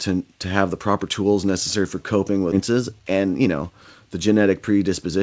to to have the proper tools necessary for coping with experiences, and you know, the genetic predisposition.